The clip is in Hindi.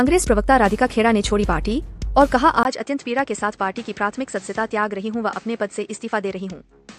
कांग्रेस प्रवक्ता राधिका खेड़ा ने छोड़ी पार्टी और कहा आज अत्यंत पीड़ा के साथ पार्टी की प्राथमिक सदस्यता त्याग रही हूँ व अपने पद से इस्तीफा दे रही हूँ